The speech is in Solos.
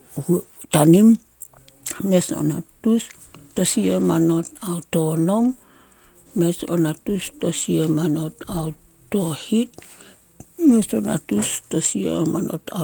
tanim, mes o natus tosia manot ao tonom, mes o natus tosia manot ao tohit, mes o natus tosia manot ao